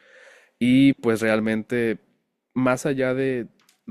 Y pues realmente, más allá de